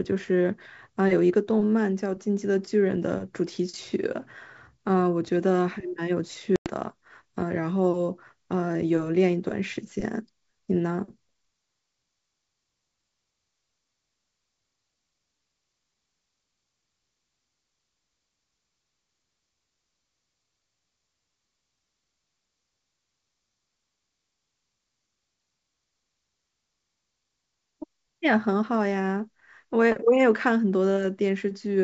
就是啊、有一个动漫叫《进击的巨人》的主题曲，啊、我觉得还蛮有趣的，啊、然后呃有练一段时间，你呢？也很好呀，我也我也有看很多的电视剧，